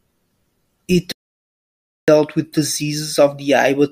It dealt with diseases of the eye, but